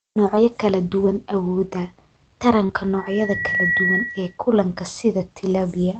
Noocyo kala duwan Awoodda taranka noocyada kala duwan ee kalluunka sida tilapia.